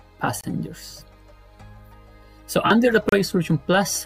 passengers. So under the Project Solution Plus,